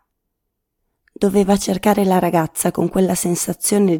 Doveva cercare la ragazza con quella sensazione